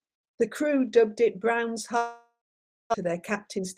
The crew dubbed it "Brown's to their captain's